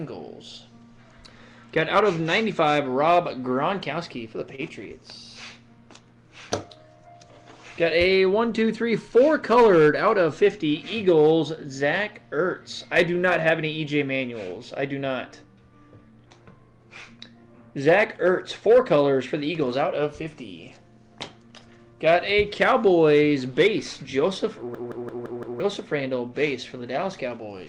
Bengals. Got out of 95, Rob Gronkowski for the Patriots. Got a 1, 2, 3, 4 colored out of 50, Eagles, Zach Ertz. I do not have any EJ Manuels. I do not. Zach Ertz, 4 colors for the Eagles out of 50. Got a Cowboys base, Joseph Joseph Randle base for the Dallas Cowboys.